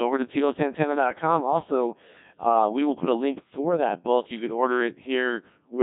over to titosantana.com. Also, uh, we will put a link for that book. You could order it here